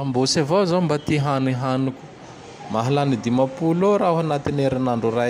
Sambôsy avao zao mba ty hanehaneko. Mahalany dimapolo eo raho anatin'ny herin'andro